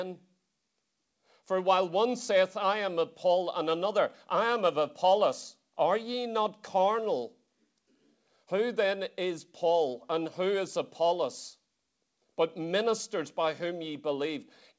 For while one saith, I am of Paul, and another, I am of Apollos, are ye not carnal? Who then is Paul and who is Apollos? But ministers by whom ye believed,